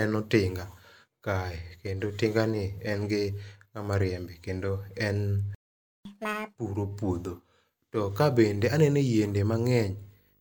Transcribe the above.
tinga kae kendo tinga ni en gi ng'ama riembe kendo en ma puro puodho. To ka bende anene yiende mang'eny.